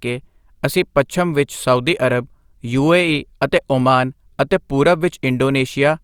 ਕਿ ਅਸੀਂ ਪੱਛਮ ਵਿਚ Saudi Arab, U A E ਅਤੇ ਓਮਾਨ ਅਤੇ ਪੂਰਬ ਵਿਚ ਇੰਡੋਨੇਸ਼ੀਆ,